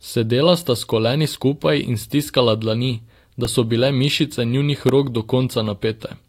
Sedela sta s koleni skupaj in stiskala dlani, da so bile mišice njunih rok do konca napete.